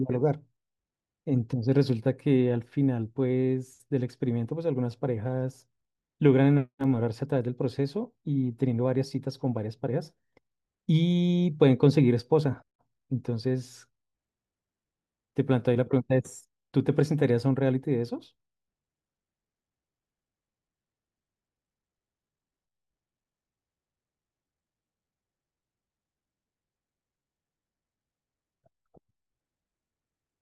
dialogar. Entonces resulta que al final, pues, del experimento, pues algunas parejas logran enamorarse a través del proceso y teniendo varias citas con varias parejas y pueden conseguir esposa. Entonces, te planteo ahí la pregunta es, ¿tú te presentarías a un reality de esos?